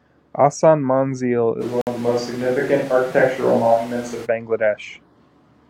Ahsan Manzil is one of the most significant architectural monuments of Bangladesh.